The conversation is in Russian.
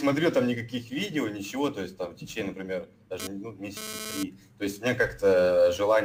смотрю там никаких видео, ничего, то есть там в течение, например, даже ну, месяца три. То есть у меня как-то желание